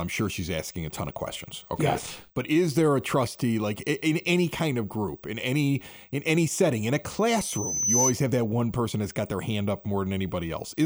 I'm sure she's asking a ton of questions. Okay. Yes. But is there a trustee like in, in any kind of group, in any in any setting, in a classroom, you always have that one person that's got their hand up more than anybody else. Is